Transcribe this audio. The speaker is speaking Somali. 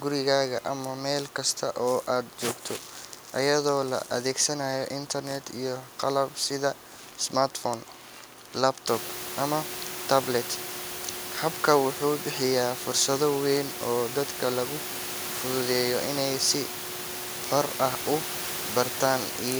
gurigaaga ama meel kasta oo aad joogto, iyadoo la adeegsanayo internet iyo qalab sida smartphone, laptop, ama tablet. Habkan wuxuu bixiyaa fursad weyn oo dadka loogu fududeeyo inay si xor ah u bartaan,